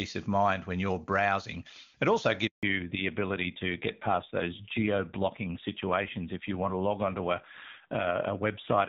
of mind when you're browsing. It also gives you the ability to get past those geo blocking situations if you want to log onto a, uh, a website